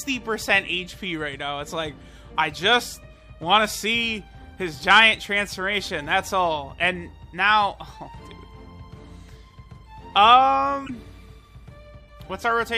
HP right now. It's like I just want to see his giant transformation. That's all. And now oh, dude. Um What's our rotation